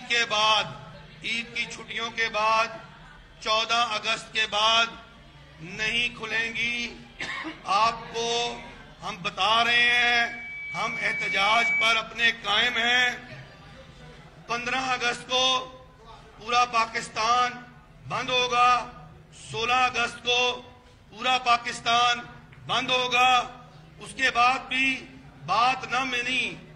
کے بعد کی چھٹیوں کے بعد چودہ اگست کے بعد نہیں کھلیں گی آپ کو ہم بتا رہے ہیں ہم احتجاج پر اپنے قائم ہیں پندرہ اگست کو پورا پاکستان بند ہوگا سولہ اگست کو پورا پاکستان بند ہوگا اس کے بعد بھی بات نہ منی